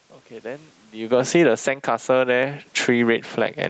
okay then did you got see the sandcastle there three red flag and